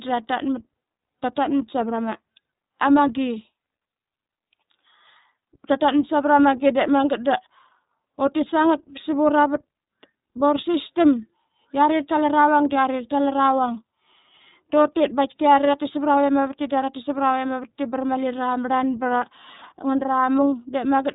dratatmat savrama gi. Ratamat savrama gi de magat da utit sangat savuravat bura sistam. Yari ratal arauang da yari ratal ara vang dutit ba yari ratit sava ravait ama vatki bra mali tara marlan da ngana ramung